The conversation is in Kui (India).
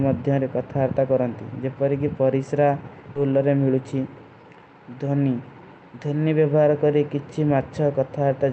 କଥାଯାବା ପାରେ ନିଜ୍ଜା ମଧ୍ଯାଂରେ,